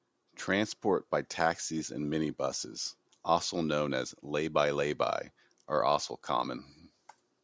Transport by taxis and minibuses, known as "labi-labi", are also common.